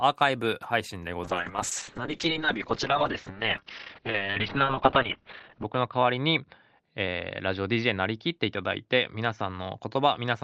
アーカイブ配信でございます。なりきりナビ、こちらはですね、えー、リスナーの方に、僕の代わりに、えー、ラジオ DJ になりきっていただいて皆さんの言葉皆さ